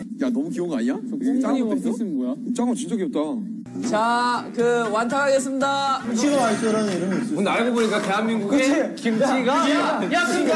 야, 너무 귀여운 거 아니야? 짱이 있으면 뭐야? 짱은 진짜 귀엽다. 자, 그 완탕하겠습니다. 김치가 맛있어라는 이름이 있어. 근데 알고 보니까 대한민국에 김치가 야, 야 그럼 이거